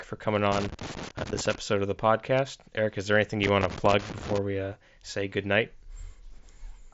for coming on uh, this episode of the podcast. Eric, is there anything you want to plug before we uh, say goodnight?